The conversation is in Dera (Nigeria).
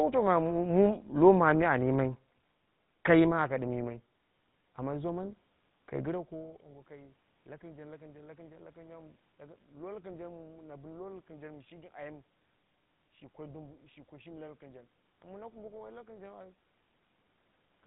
wutau ma mu lomami an yimai kaima aka ɗɨm yimai amma zaman ka gɨre koowo anga kai lakɨrjen lakɨrjen lakɨrjen lakɨrjen lo lakɨrjen na bɨn lolakɨrjen mɨ shi gɨn ayim, shi ko dumbo shimi lakɨrjen amma nakumbo kuma woi shi lakɨrjenu ai,